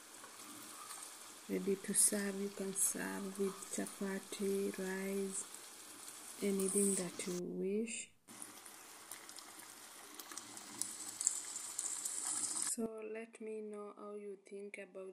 Ready to serve. You can serve with chapati, rice, anything that you wish. So let me know how you think about